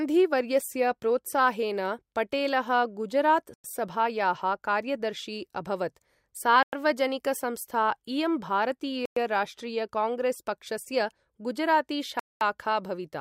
गान्धी वर्यस्य प्रोत्साहेन पटेलः गुजरात् सभायाः कार्यदर्शी अभवत्, सार्वजनिकसंस्था इयं भारतीय राष्ट्रिय काङ्ग्रेस् पक्षस्य गुजरातीशाखा भविता।